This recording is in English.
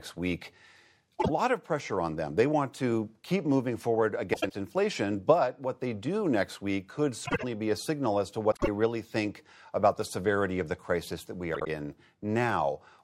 next week. A lot of pressure on them. They want to keep moving forward against inflation, but what they do next week could certainly be a signal as to what they really think about the severity of the crisis that we are in now.